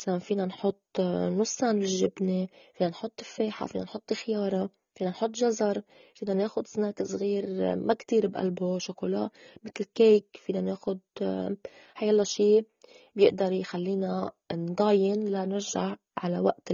مسلاً فينا نحُط نص ساندويش جبنة، فينا نحط تفّاحة، فينا نحط خيارة، فينا نحط جزر، فينا ناخُد سناك زغير ما كتير بألبو شوكولا متل كايك، فينا ناخُد حيلّا شي بيئدر يخلّينا نضاين لا نرجع على وئت